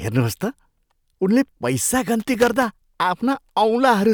हेर्नुहोस् त। उनले पैसा गन्ती गर्दा आफ्ना औँलाहरू